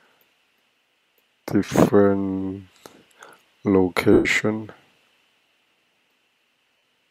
different location